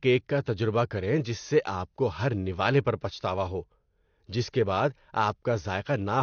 cake کا تجربہ کریں جس سے آپ کو ہر نوالے پر پچھتاوا ہو، جس کے بعد آپ کا ذائقہ